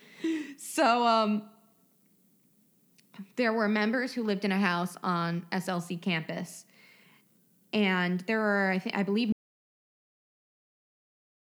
So um, there were members who lived in a house on SLC campus, and there were I think I believe